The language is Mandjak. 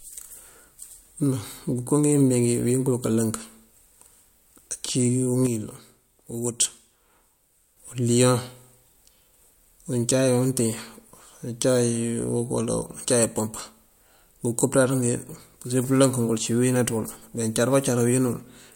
Ngënkoongimee uwíngël kalënk ací uŋil, uwëţ, ulilyoŋ, ucáay imtiŋ, ucáay umpëëmp, kopëţaţ ngi uncí pëlënkëwël, uníibi uwináaţëwul. Maancarëba këecar awín nëwël,